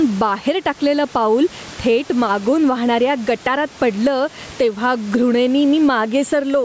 बाहेर टाकलेलं पाऊल थेट मागून वाहणाऱ्या गटारात पडलं तेव्हा घृणेनी मी मागे सरलो.